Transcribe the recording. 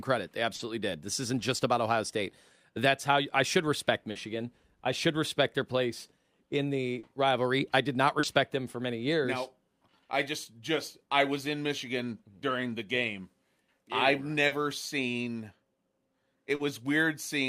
credit. They absolutely did. This isn't just about Ohio State. That's how I should respect Michigan. I should respect their place in the rivalry. I did not respect them for many years. No, I just, just, I was in Michigan during the game. Yeah. I've never seen, it was weird seeing